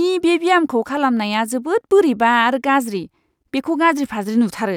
बे ब्यामखौ खालामनाया जोबोद बोरैबा आरो गाज्रि, बेखौ गाज्रि फाज्रि नुथारो।